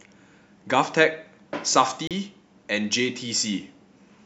Govtech Safti and J T C